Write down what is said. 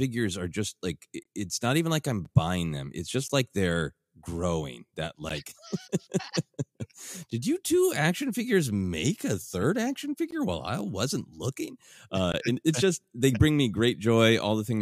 figures are just like it's not even like I'm buying them. It's just like they're growing that like did you two action figures make a third action figure while i wasn't looking uh and it's just they bring me great joy all the